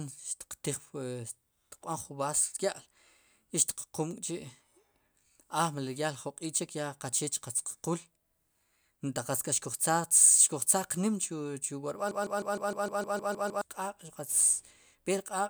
xtiqtiij xtiqb'an jun b'aas ya' i xtiq quum k'chi' a meli ya jun q'iij chik qaqchee qatz qquul ataq xkuj ttzaatz xkuj traaq nim chu chu worb'al q'aq' xu qatz b'eer q'aq'